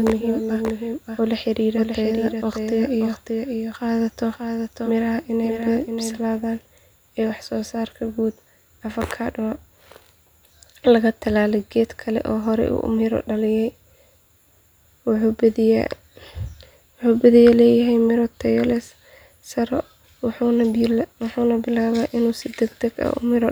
waa mid muhiim ah oo la xiriira tayada, waqtiga ay qaadato miraha inay bislaadaan, iyo wax soo saarka guud. Avokado laga tallaalay geed kale oo horey u miro dhaliyay wuxuu badiyaa leeyahay miro tayo sare leh wuxuuna bilaabaa inuu si degdeg ah u midho